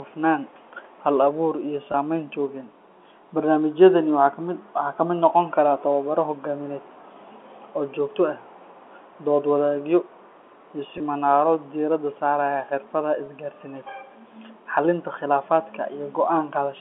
amusnan iyo hal abur samen barnamijaadan waxaa kamiid noqon karaa oo jogto ah, hormarinta hogamiye waxaa kamiid ah dursaado, waxaa kalo kamiid ah in